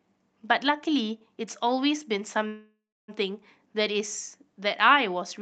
but luckily it's always been something that is that I was